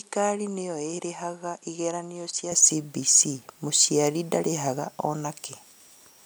Thirikari nĩo ĩrĩhaga igeranio cia CBC mũciari ndarĩhaga ona kĩ